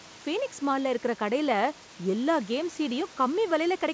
Phoenix மால்ல இருக்கற கடையில எல்லா கேம் சிடியும் கம்மி விலைக்கு